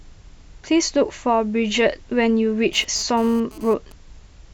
please look for Bridgett when you reach Somme Road